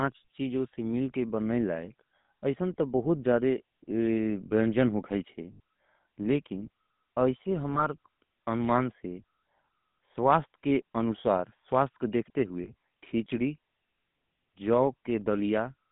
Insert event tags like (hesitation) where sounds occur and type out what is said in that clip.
पाँच चीजों से मिलके बनने लाए, अइसन तब बहुत जादे (hesitation) बेंजन होगाई छे। लेकिन, ऐसे हमार अनुमान से, स्वास्त के अनुसार, स्वास्त के देखते हुए, खीचडी, जौग के दलिया,